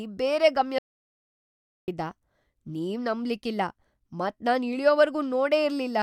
ಬೇರೆ ಗಮ್ಯಸ್ಥಾನಕ್ಕೆ ಕೊಟ್ಟಿದ್ದ, ನೀವ್ ನಂಬ್ಲಿಕ್ ಇಲ್ಲ, ಮತ್ ನಾನ್ ಇಳಿಯೋವರ್ಗು ನೋಡೇ ಇರ್ಲಿಲ್ಲ!